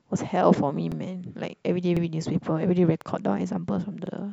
was hell for me man like everyday read newspaper everyday record down examples from the